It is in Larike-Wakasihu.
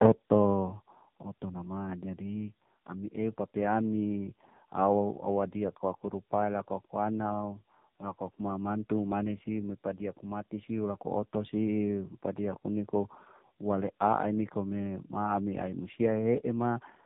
oto, oto nama jadi ami eu papeami au awadia kuaku rupala kuaku anau kuakuo mama mantu mane siu me padia kumati siu ku laku oto siu jadi aku niko wale aai nikome ma ami aimusia he'e ma